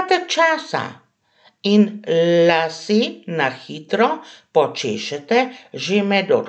časa in lase na hitro počešete že med